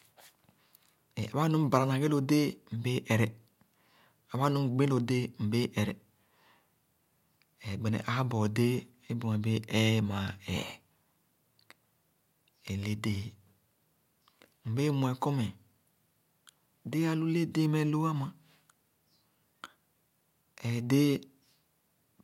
E érabanu mbãra na ghẽ lõ déé, mbẽẽ ère; èrebanu mgbi lo déé mbéé èré. Ẽẽ gbene ãã-bɔɔ déé ẽ bu-me béé éé mãã ẽẽ. Ẽlẽ déé, mbẽè le nor